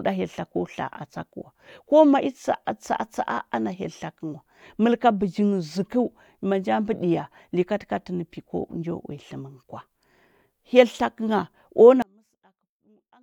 huɗa hyel tlakə atsa kə wa. Ko ma i tsa a tsa atsa a ana hyel tlakə ngha, məlka bəji ngə zəkəu, ma nja mbəɗiya likatəkatə pi ko njo uya tləmə nghə kwa. Hyel tlakə ngha, o na məsəɗakə əng a